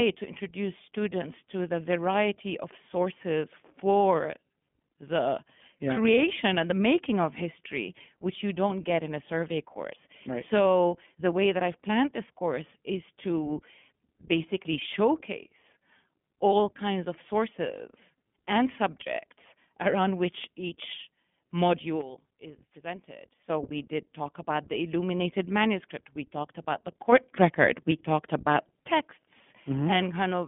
to introduce students to the variety of sources for the yeah. creation and the making of history, which you don't get in a survey course. Right. So the way that I've planned this course is to basically showcase all kinds of sources and subjects around which each module is presented. So we did talk about the illuminated manuscript, we talked about the court record, we talked about texts mm-hmm. and kind of